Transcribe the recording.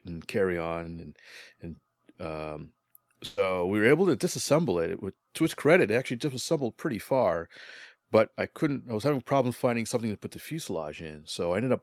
and carry on, and and um, so we were able to disassemble it. it to its credit, it actually disassembled pretty far, but I couldn't. I was having problems finding something to put the fuselage in, so I ended up